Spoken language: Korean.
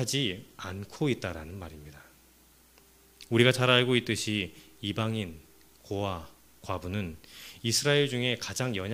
하지 않고 있다라는 말입니다. 우리가 잘 알고 있듯이 이방인, 고아, 과부는 이스라엘 중에 가장